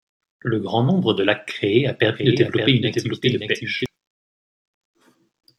Le grand nombre de lacs créés a permis de développer une activité de pêche.